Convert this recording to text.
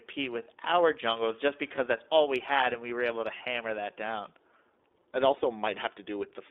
compete with our jungles just because that's all we had and we were able to hammer that down. It also might have to do with the